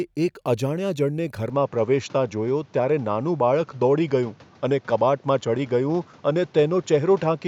એક અજાણ્યા જણને ઘરમાં પ્રવેશતા જોયો ત્યારે નાનું બાળક દોડી ગયું અને કબાટમાં ચડી ગયું અને તેનો ચહેરો ઢાંકી